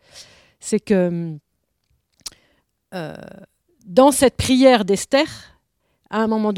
c'est que euh, dans cette prière d'Esther, à un moment